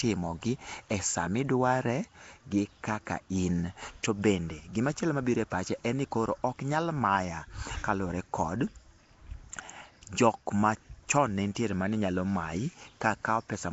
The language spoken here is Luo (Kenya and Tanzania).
timo gi e saa midware gi kaka in. To bende, gimachielo mabiro e pacha, en ni koro oknyal maya, kaluwore kod, jok machon ne nitiere mane nyalo mayi kaka pesa